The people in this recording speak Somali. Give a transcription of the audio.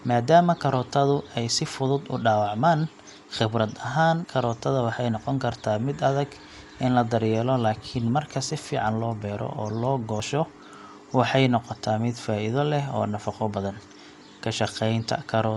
maadaama karootadu ay si fudud u dhaawacmaan. Khibrad ahaan, karootada waxay noqon kartaa mid adag in la daryeelo, laakiin marka si fiican loo beero oo loo goosho, waxay noqotaa mid faa'iido leh oo nafaqo badan. Ka shaqeynta